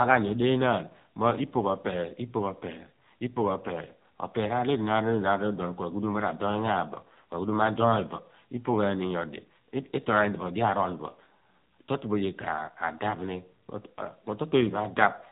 komaghaani odeenaan mo ipoogh epeer ipoogh opeer, opeer a rool iduon, arool iduon kuaghudumora doony bo/poogh ghaani nyodi itool ani idipho odiarool bọ tra tro bo oye ka daphni ku tro tro bọ oye pho adaph